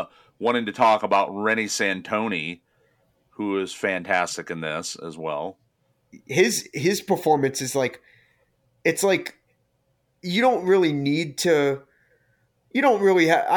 wanting to talk about Reni Santoni, who is fantastic in this as well. His his performance is like, it's like you don't really need to you don't really have